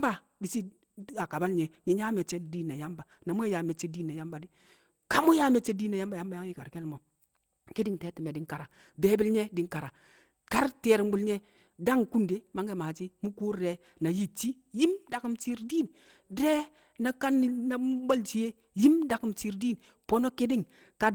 a kabal nye̱. Nyi̱ yaa me̱cce̱ diin na Yamba. Na mu̱ we̱ yaa me̱cce̱ diin na Yamba di̱, ka mu̱ we̱ yaa me̱cce̱ diin na Yamba, Yamba yang yi̱karke̱l mo̱. Ki̱di̱ng te̱ti̱me̱ di̱ nkara, be̱e̱bi̱l nye̱ di̱ nkara. Ti̱ye̱ru̱mbu̱l nye̱ dang mangkẹ maashi̱ nangshi̱, mu̱ kuwo di̱rẹ na yicci daku̱m shi̱i̱r diin, Di̱rẹ na kan- na bwẹl shiye yim daku̱m shi̱i̱r diin Fo̱no̱ ki̱di̱ng